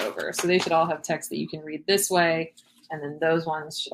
over. So they should all have text that you can read this way, and then those ones should